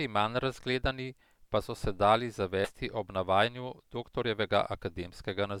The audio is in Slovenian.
manj razgledani, pa so se dali zavesti ob navajanju Doktorjevega akademskega